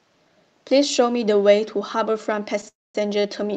Please Show Me The Way to HarbourFront Passenger Terminal